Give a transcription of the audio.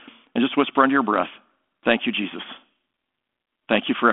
and just whisper under your breath, "Thank you, Jesus. Thank you for